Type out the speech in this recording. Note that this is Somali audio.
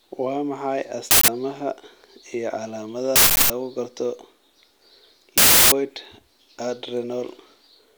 Waa maxay astamaha iyo calaamadaha lagu garto lipoid adrenal